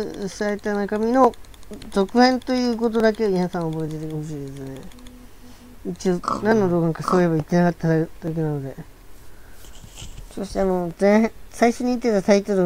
プされた中身の続編ということだけ皆さん覚えててほしいですね一応何の動画かそういえば言ってなかっただけなのでそしてあの前最初に言ってたタイトル